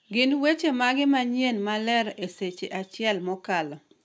gin weche mage manyien maler e seche achiel mokalo